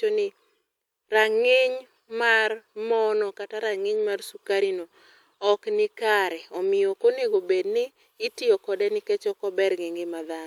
wachoni, rangíny mar morno, kata rangíny mar sukarino ok ni kare. Omiyo ok onego bed ni itiyo kode nikech ok ober gi ngima dhano.